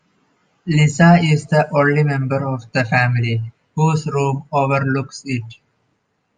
Lisa is the only member of the family whose room overlooks it.